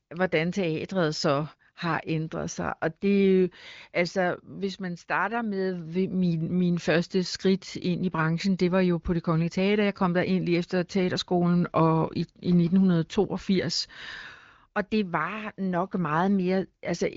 hvordan teatret så har ændret sig. Og det er jo, altså, hvis man starter med min, min første skridt ind i branchen, det var jo på det kongelige teater. Jeg kom der egentlig efter teaterskolen og i, i 1982, og det var nok meget mere, altså